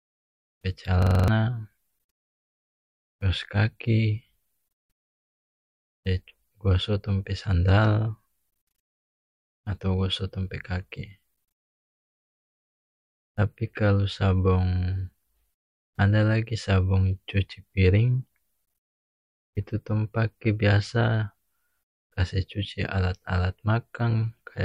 pe calana koskaki goso tong pe sandal atau goso tong pe kaki tapi kalu sabong ada lagi sabong cuci piring itu tong pake biasa kase cuci alat alat makang kaya